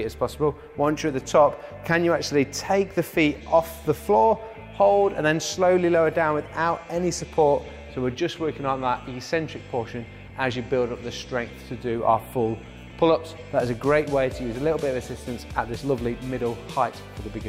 as possible. Once you're at the top, can you actually take the feet off the floor, hold, and then slowly lower down without any support. So we're just working on that eccentric portion as you build up the strength to do our full pull-ups. That is a great way to use a little bit of assistance at this lovely middle height for the beginner's